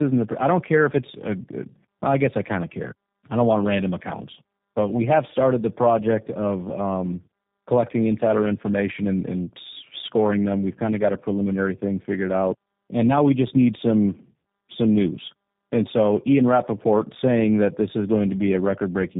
and pre- I don't care if it's a. I guess I kind of care. I don't want random accounts, but we have started the project of um, collecting insider information and, and scoring them. We've kind of got a preliminary thing figured out, and now we just need some some news. And so Ian Rapoport saying that this is going to be a record breaking